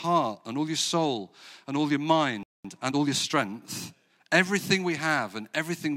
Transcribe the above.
heart and all your soul and all your mind and all your strength, everything we have and everything